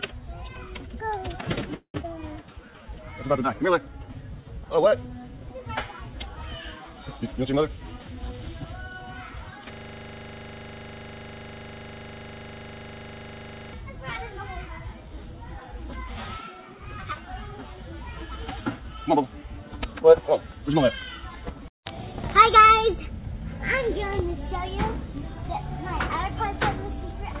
It's about to die. Come here, look. Oh, what? You, you see another? Come on, Bubba. What? Oh, where's my Hi, guys. I'm going to show you